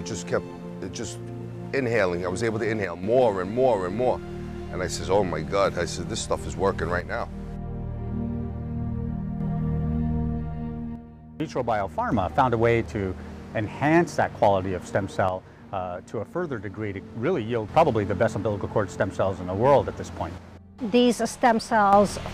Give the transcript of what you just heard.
just kept, it just inhaling. I was able to inhale more and more and more. And I says, oh my God, I said, this stuff is working right now. Vitro Biopharma found a way to enhance that quality of stem cell uh, to a further degree to really yield probably the best umbilical cord stem cells in the world at this point. These stem cells